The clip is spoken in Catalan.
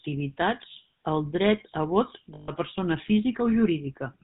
d'Activitats el dret a vot la persona física o jurídica.